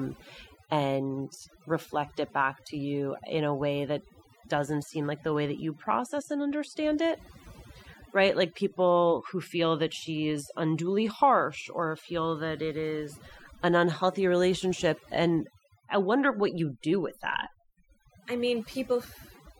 and reflect it back to you in a way that doesn't seem like the way that you process and understand it. Right? Like people who feel that she is unduly harsh or feel that it is an unhealthy relationship. And I wonder what you do with that. I mean, people f-